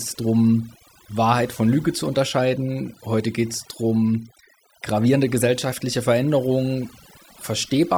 es darum, Wahrheit von Lüge zu unterscheiden. Heute geht es darum, gravierende gesellschaftliche Veränderungen verstehbar